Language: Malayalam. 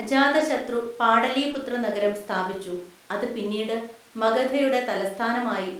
അജാതശത്രു പാടലീപുത്ര നഗരം സ്ഥാപിച്ചു, അത് പിന്നീട് മഗധയുടെ തലസ്ഥാനമായി